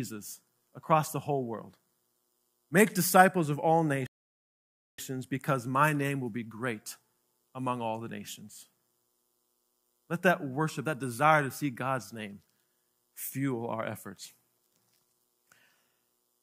Jesus across the whole world. Make disciples of all nations because my name will be great among all the nations. Let that worship, that desire to see God's name fuel our efforts.